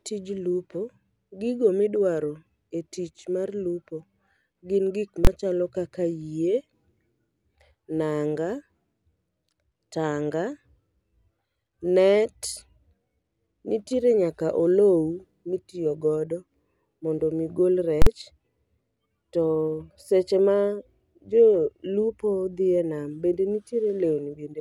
tij lupo, gigo midwaro e tich mar lupo gin gik machalo kaka yie, nanga, tanga, net, niere nyaka olou mitiyo godo mondo mi gol rech. To seche ma jo lupo dhi e nam bende nitiere lewni bende